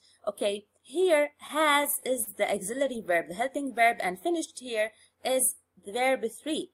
okay here has is the auxiliary verb the helping verb and finished here is the verb 3